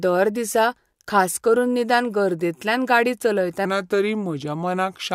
दर दिसा, खास करून निदान गर्देंतल्यान गाडी चलयतना तरी म्हज्या मनाक